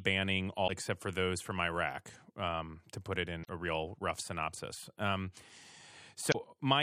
rebanning all except for those from Iraq, um, to put it in a real rough synopsis. Um, so my